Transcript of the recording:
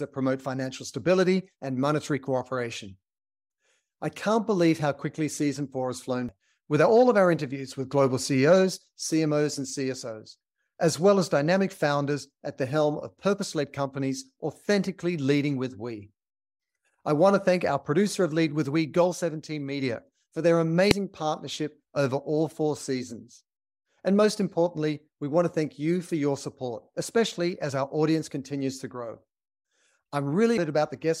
that promote financial stability and monetary cooperation. I can't believe how quickly season four has flown with all of our interviews with global CEOs, CMOs, and CSOs, as well as dynamic founders at the helm of purpose led companies authentically leading with we. I want to thank our producer of Lead with We, Goal 17 Media, for their amazing partnership over all four seasons. And most importantly, we want to thank you for your support, especially as our audience continues to grow. I'm really excited about the guests